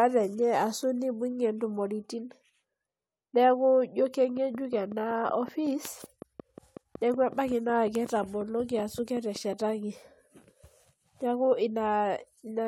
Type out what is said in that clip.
enyebashu ibung intomorotin neaku ino kengejuk neaku ebaki ake na ketaboloki ashu keteshetaki neaku inasia